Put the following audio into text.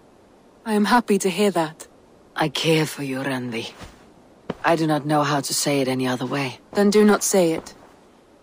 I am happy to hear that. I care for you, Randvi. I do not know how to say it any other way. Then do not say it.